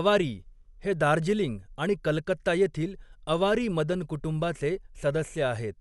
अवारी हे दार्जिलिंग आणि कलकत्ता येथील अवारी मदन कुटुंबाचे सदस्य आहेत.